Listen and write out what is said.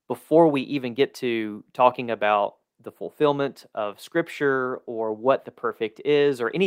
before we even get to talking about the fulfillment of Scripture or what the perfect is or